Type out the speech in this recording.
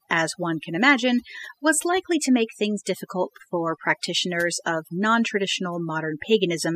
as one can imagine, was likely to make things difficult for practitioners of non traditional modern paganism